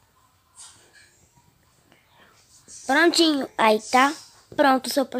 Prontinho, aí tá pronto o seu